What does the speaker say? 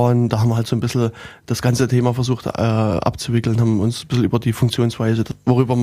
und da haben wir halt so ein bisschen das ganze Thema versucht äh, abzuwickeln, haben uns ein bisschen über die Funktionsweise der worüber